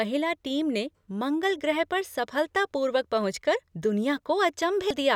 महिला टीम ने मंगल ग्रह पर सफलतापूर्वक पहुंच कर दुनिया को अचंभे दिया।